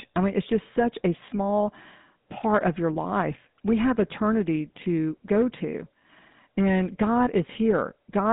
I mean, it's just such a small part of your life. We have eternity to go to, and God is here. God